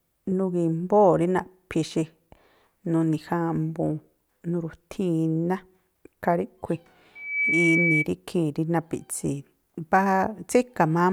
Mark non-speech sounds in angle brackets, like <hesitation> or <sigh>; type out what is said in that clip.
<hesitation> nugi̱mbóo̱ rí naꞌphi̱ xi, nuni̱ jambuu̱n, nuru̱thii̱n iná, ikhaa ríꞌkhui̱ ini̱ rí ikhii̱n rí napi̱ꞌtsii̱. tsíka̱